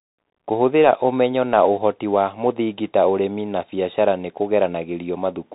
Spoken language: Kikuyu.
Kũhũthĩra ũmenyo na ũhoti wa mũthingi ta ũrĩmi na biacara nĩ kũgeragĩrio